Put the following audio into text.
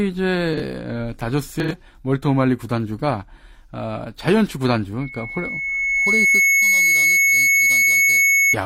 이제 다저스의 월터 오말리 구단주가 아, 자이언츠 구단주, 그러니까 호레, 호레이스 스토넘이라는 자이언츠 구단주한테 야